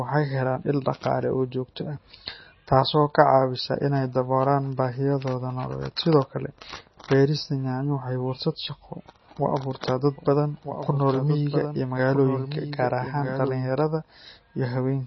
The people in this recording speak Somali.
waxay helaan il dhaqaale oo joogto ah, taasoo ka caawisa inay daboolaan baahiyahooda nololeed. Sidoo kale, beerista yaanyo waxay fursad shaqo u abuurtaa dad badan oo ku nool miyiga iyo magaalooyinka, gaar ahaan dhallinyarada iyo haweenka.